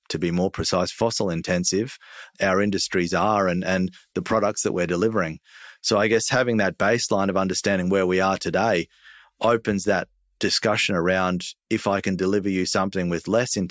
to be more precise, fossil intensive our industries are and, and the products that we're delivering. So I guess having that baseline of understanding where we are today opens that discussion around if I can deliver you something with less